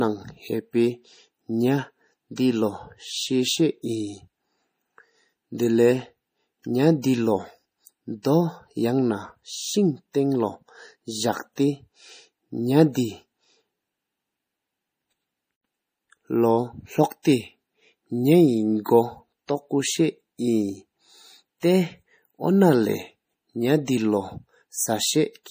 ནས་ཧེ་སྒོ་ཐོ་སོ་ཨིན། ཏ་ཨོ་ན་ནེ་ནེ་དེ་ལོ་ཤ་ཤེ་སྐད་ཀླུག་ཤཱ་ཧ་པོ་ཨིན།